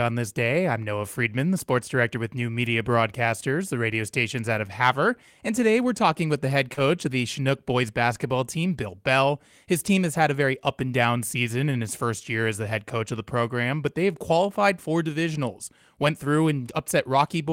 on this day. I'm Noah Friedman, the sports director with New Media Broadcasters, the radio station's out of Havre. And today we're talking with the head coach of the Chinook boys basketball team, Bill Bell. His team has had a very up and down season in his first year as the head coach of the program, but they have qualified for divisionals, went through and upset Rocky